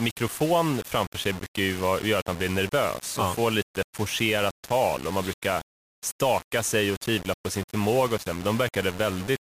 mikrofon framför sig brukar ju göra att man blir nervös och ja. får lite forcerat tal och man brukar staka sig och tvivla på sin förmåga och så. Men de verkade väldigt